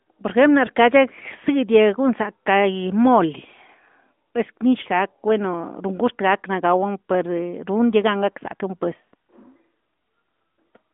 Berjemen xkacheg sidiegonsa' kayi molii, esknillshag bueno rongushtgakꞌ naꞌ nagawꞌ per rondiagan gaksakeꞌn pues